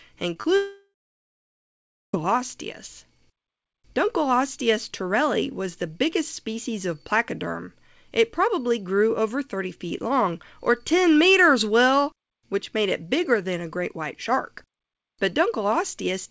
including, Dunkleosteus. Dunkleosteus terrelli was the biggest species of placoderm. It probably grew over 30 feet long, or 10 meters, Will! which made it bigger than a great white shark. But Dunkleosteus